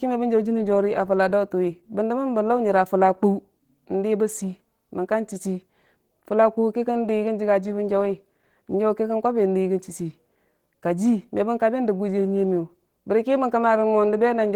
me bən jau jiini jauri nyəra ka dautən rəgəna, bən dəmmən bə lau nyəra fulla kwauwi n'diba sei, mənka chii chii fulla kwale kəkkən dii n'jiga jii bən jauwi n'jauki, kə kən kwabi n'yigi chii chii kaji me bən kwabi dig kujii a nyuiya miyu bə ki mən kəmmare mo dəbe na